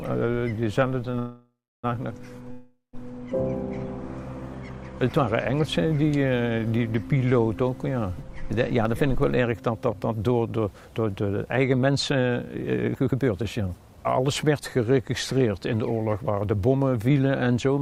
uh, diezelfde nacht nog. Het waren Engelsen, die, die, de piloot ook, ja ja, dat vind ik wel erg dat dat, door, de eigen mensen eh, gebeurd is. Ja. Alles werd geregistreerd in de oorlog, waar de bommen vielen en zo.